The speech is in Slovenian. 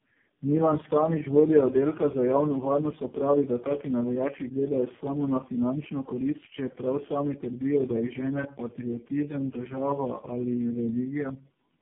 Milan Stanić, vodja oddelka za javno varnost, pa pravi, da taki navijači gledajo samo na finančno korist, čeprav sami trdijo, da jih žene patriotizem, država ali religija.